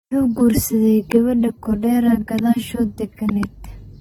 Muxuu kursadhey gawadha Kodera kadhashod daganet.